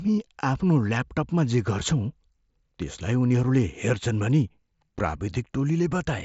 हामी आफ्नो ल्यापटपमा जे गर्छौँ त्यसलाई उनीहरूले हेर्छन् भनी प्राविधिक टोलीले बताए।